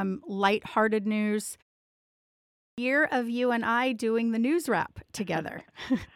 some lighthearted news, year of you and I doing the news wrap together.